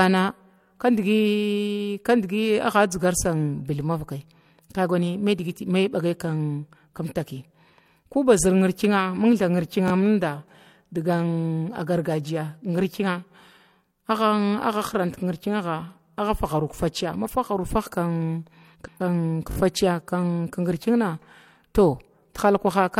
tigana kaudgi agga dzigar bilma mavakai mainimtaki maba zər ngirkina ba ngirkina muda abba diga gargajiya agga khran kin nnrkingagah, agga faru kifaciya ma fargaru farga kifaciya kin nurkingna to kilkwa